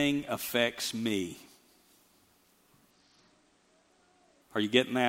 affects me. Are you getting that?